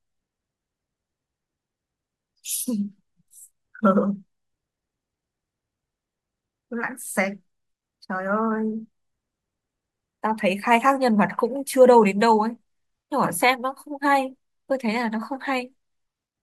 Ừ, Lãng xẹt. Trời ơi. tao thấy khai thác nhân vật cũng chưa đâu đến đâu ấy nhỏ xem nó không hay tôi thấy là nó không hay